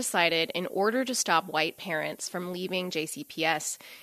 decided in order to stop white parents from leaving JCPS,